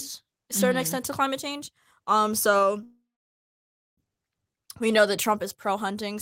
a certain mm-hmm. extent to climate change. Um so we know that Trump is pro hunting,